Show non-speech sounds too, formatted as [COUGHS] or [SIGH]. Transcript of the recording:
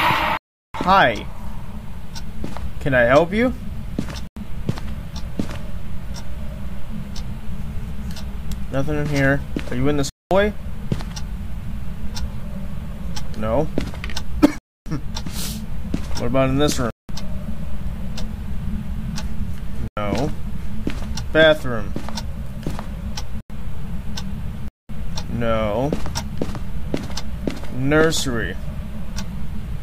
Hi. Can I help you? Nothing in here. Are you in this hallway? No. [COUGHS] what about in this room? No. Bathroom. No. Nursery.